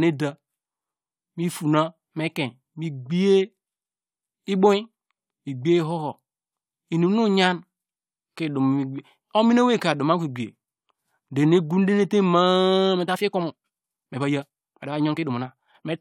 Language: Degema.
ne eda mu fona mu ekein mi gbiye iboyi migbyiye ihoho inum nu uyan ka idumo mi gbiye do eni egute ma- a meta fiya ikomo me va ya me da vayi yon ke idumu na me